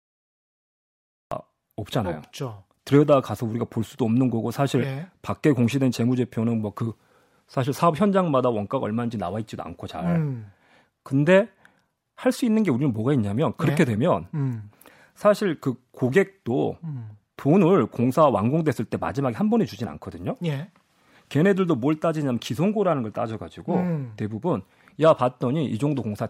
없잖아요. 없죠. 들여다 가서 우리가 볼 수도 없는 거고 사실 예. 밖에 공시된 재무제표는 뭐 그 사실 사업 현장마다 원가가 얼마인지 나와 있지도 않고 잘. 음. 근데 할 수 있는 게 우리는 뭐가 있냐면 그렇게 예? 되면 음. 사실 그 고객도 음. 돈을 공사 완공됐을 때 마지막에 한 번에 주진 않거든요. 예. 걔네들도 뭘 따지냐면 기성고라는 걸 따져가지고 음. 대부분 야 봤더니 이 정도 공사